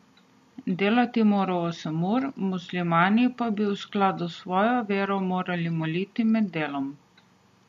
Delati mora osem ur, muslimani pa bi v skladu svojo vero morali moliti med delom.